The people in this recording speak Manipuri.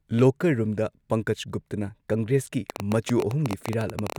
ꯂꯣꯀꯔ ꯔꯨꯝꯗ ꯄꯪꯀꯖ ꯒꯨꯞꯇꯥꯅ ꯀꯪꯒ꯭ꯔꯦꯁꯀꯤ ꯃꯆꯨ ꯑꯍꯨꯝꯒꯤ ꯐꯤꯔꯥꯜ ꯑꯃꯥ